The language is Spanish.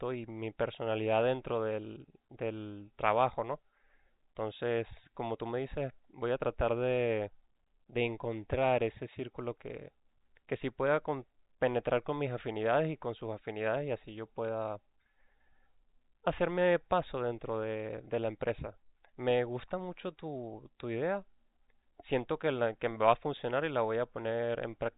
y mi personalidad dentro del, del trabajo, ¿no? Entonces, como tú me dices, voy a tratar de, de encontrar ese círculo que, que sí pueda con- penetrar con mis afinidades y con sus afinidades y así yo pueda hacerme paso dentro de, de la empresa. Me gusta mucho tu, tu idea siento que, la, que me va a funcionar y la voy a poner en